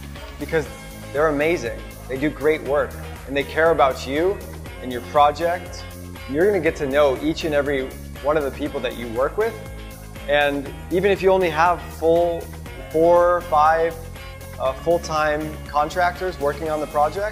Because they're amazing. They do great work and they care about you and your project you're gonna get to know each and every one of the people that you work with. And even if you only have full four, five uh, full-time contractors working on the project,